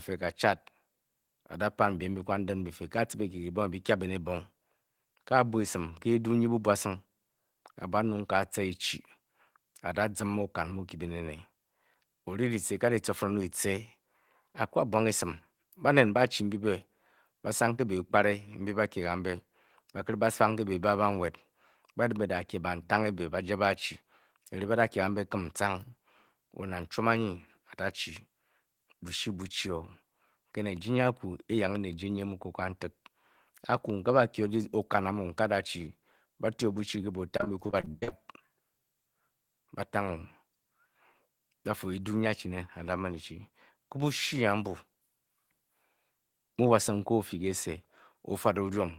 kafee. kachat, a-bapan byem mbyi kwan din byife a a|cibi byi-kya be ebong. A a|bura esim ke eduu nyi bwasing n-bakpet aca echi, a-daziim okan mu n|kye ben ene o-dene sane, ori dyici, a dyicaforong duce, a-bwa ng esim, anyi benen baa|ehi mbyi ebe, ba-sang ke biikpare, ba-sang ke bii ba banwet ba-dem eda kye bantange nwet ebe bajebe achi eringe nyi badakye kambe kimchat, wo nang chwom anyi ada|chi bushi bu|chi o ke na ejii nyi aku, e|yange ne eyii nyi kantik. Ejii nyi aku, a ba|kye okan amu adachi, Ba-ti o buchi ke be tambyiku ba-dim, ba-tange, eduu nyi e|chi neen, ade|man echike bushi ambu mu we sing a o|fyi ke kyise o-fat orwom.